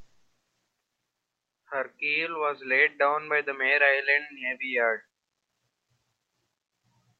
Her keel was laid down by the Mare Island Navy Yard.